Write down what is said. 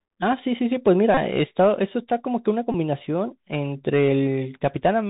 Ah, sí, sí, sí, pues mira, está, eso está como que una combinación entre el Capitán